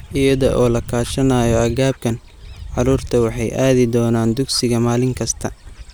Iyada oo la kaashanayo agabkan, carruurtu waxay aadi doonaan dugsiga maalin kasta.